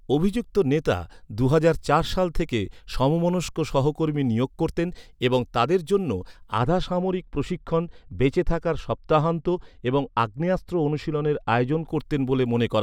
অভিযুক্ত নেতা দুহাজার চার সাল থেকে সমমনস্ক সহকর্মী নিয়োগ করতেন এবং তাদের জন্য আধাসামরিক প্রশিক্ষণ, বেঁচে থাকার সপ্তাহান্ত এবং আগ্নেয়াস্ত্র অনুশীলনের আয়োজন করতেন বলে মনে করা